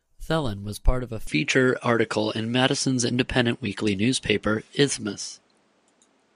Thelen was part of a feature article in Madison's independent weekly newspaper, "Isthmus".